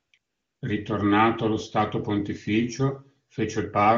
Ritornato allo Stato Pontificio fece parte